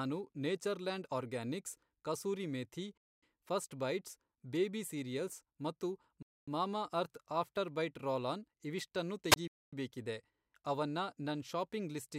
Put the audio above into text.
ನಾನು Natureland organics, kasuri methi, first bites, baby cereals ಮತ್ತು Mamaearth after bite roll on ಇವಿಷ್ಟನ್ನೂ ತೆಗೀಬೇಕಿದೆ, ಅವನ್ನ ನನ್ ಷಾಪಿಂಗ್ ಲಿಸ್ಟಿಂದ